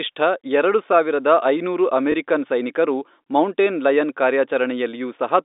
ಕನಿಷ್ಠ ಎರಡು ಸಾವಿರದ ಐನೂರು ಅಮೆರಿಕನ್ ಸೈನಿಕರು ಮೌಂಟೇನ್ ಲಯನ್ ಕಾರ್ಯಾಚರಣೆಯಲ್ಲಿಯೂ ಸಹ